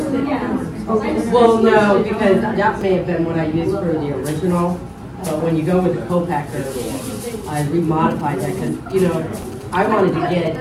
Well, no, because that may have been what I used for the original, but when you go with the co-packer, I remodified that because, you know, I wanted to get